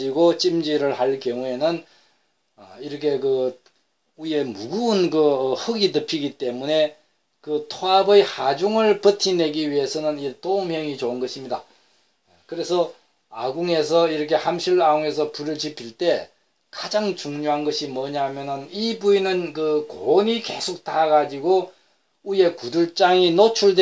찜질을 할 경우에는 어, 이렇게 그 위에 무거운 그 흙이 덮이기 때문에 그 토합의 하중을 버티내기 위해서는 이 도움형이 좋은 것입니다. 그래서 아궁에서 이렇게 함실아궁에서 불을 지필 때 가장 중요한 것이 뭐냐면은 이 부위는 그 고온이 계속 닿아가지고 위에 구들장이 노출된